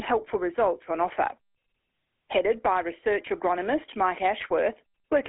helpful results on offer. Headed by research agronomist Mike Ashworth, working